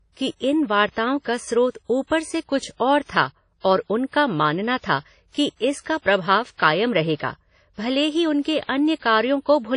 कि इन वार्ताओं का स्रोत ऊपर से कुछ और था और उनका मानना था कि इसका प्रभाव कायम रहेगा, भले ही उनके अन्य कार्यों को